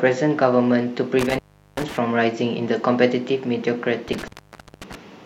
present government to prevent from rising in the competitive